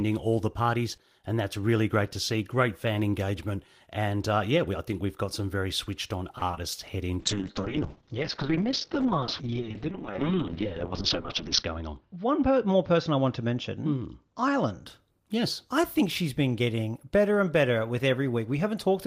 all the parties, and that's really great to see. Great fan engagement. And uh, yeah, we, I think we've got some very switched on artists heading to Torino. Yes, because we missed them last year, didn't we? Mm, yeah, there wasn't so much of this going on. One per- more person I want to mention mm. Ireland. Yes. I think she's been getting better and better with every week. We haven't talked